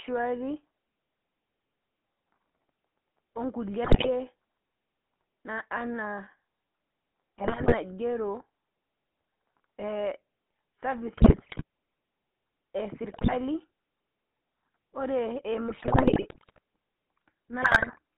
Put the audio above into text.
mshwari onkulie ake anaa ena naigero cs] services e sirkali. ore mshwari naa